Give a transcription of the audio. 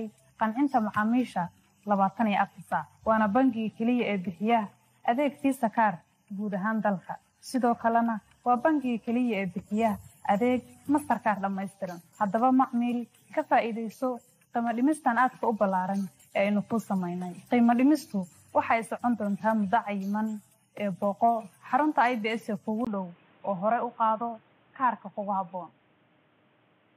qancinta macaamiisha labaatan iyo afar saac waana bangigii keliya ee bixiya adeeg fiisa kaar guud ahaan dalka sidoo kalena waa bangigii keliya ee bixiya adeeg kaar dhammaystiran haddaba macmiil ka faa'iidayso qiimo dhimistan aadka u ballaaran ee aynu ku samaynay qiimo dhimistu waxay socon doontaa muddo cayiman ee booqo xarunta i b s ee kugu dhow oo horey u qaado kaarka kugu habboon